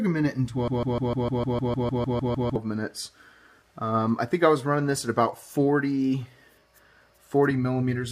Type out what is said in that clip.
a minute and 12, 12 minutes. Um, I think I was running this at about 40, 40 millimeters